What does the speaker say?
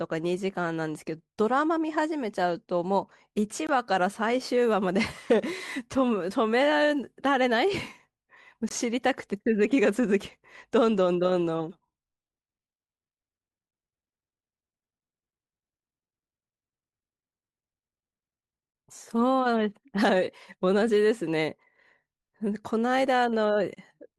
とか2時間なんですけど、ドラマ見始めちゃうともう1話から最終話まで 止む、止められない 知りたくて続きが続き、どんどんどんどん。そうです。はい。同じですね。この間、あの、